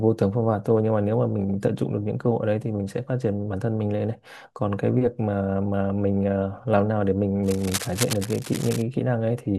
vô tướng phong phạt thôi nhưng mà nếu mà mình tận dụng được những cơ hội đấy thì mình sẽ phát triển bản thân mình lên này còn cái việc mà mà mình ờ, làm nào để mình mình mình cải thiện được cái kỹ những cái kỹ năng ấy thì